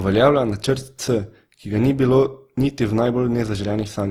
Uveljavlja načrt C, ki ga ni bilo niti v najbolj nezaželenih